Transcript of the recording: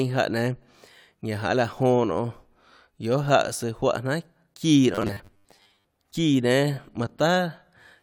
jáhã nénâ ñanã janê laã jonã nionê guiohà jáhã søã juáhã jnanhà çíã nionê nénå çíã nénâ tahà